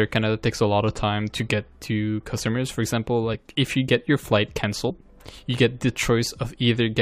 Air Canada takes a lot of time to get to customers. For example, like if you get your flight cancelled, you get the choice of either